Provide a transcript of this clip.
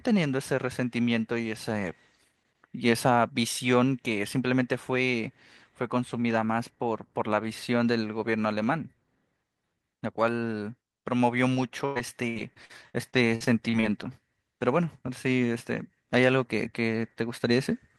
teniendo ese resentimiento y ese, y esa visión que simplemente fue, fue consumida más por, por la visión del gobierno alemán, la cual promovió mucho este, este sentimiento. Pero bueno, ahora sí, este, ¿hay algo que, que te gustaría decir?